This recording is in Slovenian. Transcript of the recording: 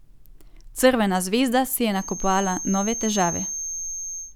Crvena zvezda si je nakopala nove težave.